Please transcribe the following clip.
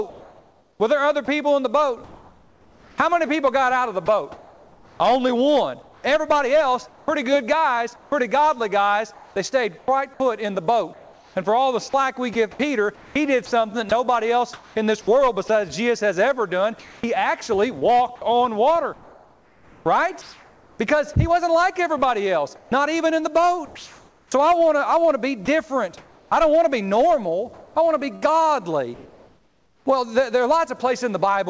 were there other people in the boat? How many people got out of the boat? Only one. Everybody else, pretty good guys, pretty godly guys, they stayed quite put in the boat. And for all the slack we give Peter, he did something that nobody else in this world besides Jesus has ever done. He actually walked on water. Right? because he wasn't like everybody else, not even in the boat. So I want to I want to be different. I don't want to be normal. I want to be godly. Well, there, are lots of places in the Bible